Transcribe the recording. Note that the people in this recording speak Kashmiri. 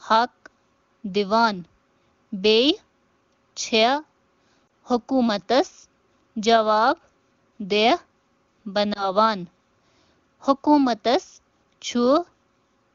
دلیل چِھ دیوان کہ امچ کلیدی خصوصیات- کشادگی ، احتساب ، شفافیت، میڈیاہچ آزٲدی، جوابدہی - چِھ دراصل ملکچ مجموعی فلاح و بہبود بہتر